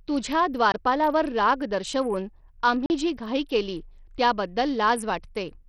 तुझ्या द्वारपालावर राग दर्शवून आम्ही जी घाई केली, त्याबद्दल लाज वाटते.